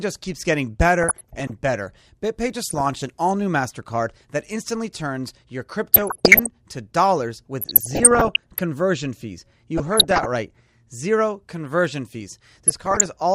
just keeps getting better and better. BitPay just launched an all new MasterCard that instantly turns your crypto into dollars with zero conversion fees. You heard that right zero conversion fees. This card is